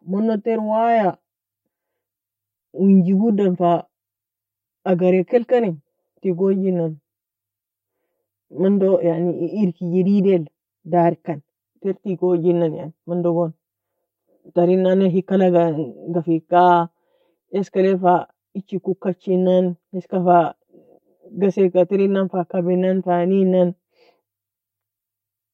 manog ter waiya, winji go dan fa agareka elkani, tigojinan mando yani i- iriki jedidel, darkan ter tigojinan yan, mando gon, tarinane hik'alg'angafika, eskalea fa ichikuo kachinan? Eska fa ghasieka terinan fa kabininan fa nienan.